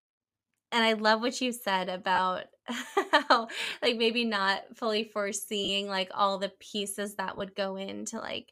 And I love what you said about how, like, maybe not fully foreseeing like all the pieces that would go into like